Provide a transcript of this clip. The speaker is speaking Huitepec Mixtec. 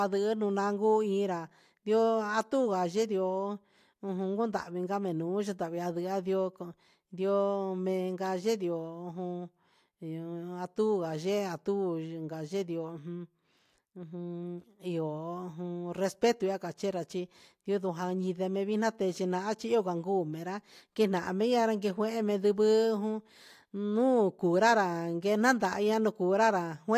ni nangu tu ii ra ndioo a tu yee ndioo ujun cundahvi game luu chi tanduu ndioo me gan ndioo artu a tu yee ndioo ujun io jun respeto cachi rande rachi iyo nda medina te chenahan chiyo vanguu me ran quenahan mei rangue jeuhe me ndivɨ nuun cuu ra ra guerandahi un cuu ra raa